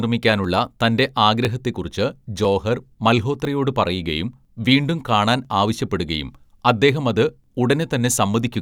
പുനർനിർമ്മിക്കാനുള്ള തൻ്റെ ആഗ്രഹത്തെക്കുറിച്ച് ജോഹർ, മൽഹോത്രയോട് പറയുകയും വീണ്ടും കാണാൻ ആവശ്യപ്പെടുകയും അദ്ദേഹമത് ഉടനെത്തന്നെ സമ്മതിക്കുകയും